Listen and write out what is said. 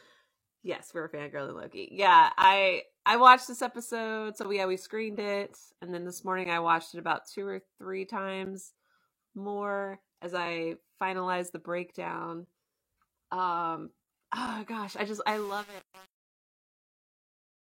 Yes, we were fangirling Loki. Yeah, I I watched this episode, so yeah, we screened it, and then this morning I watched it about two or three times more as I finalized the breakdown. Um, oh gosh, I just I love it more and more each time I watch, and that sounds so